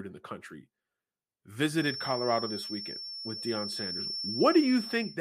in the country, visited Colorado this weekend with Deion Sanders. What do you think